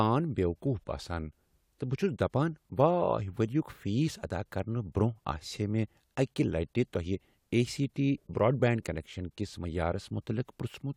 پان بیوقوف باسان تہٕ بہ چھس دپان واے ؤریک فیس ادا کرنہٕ برٛونٛہہ آسہ ہا مےٚ اکہ لٹہ تۄہہ A C T broadband connection کس معیارس متعلق پرٛژھمت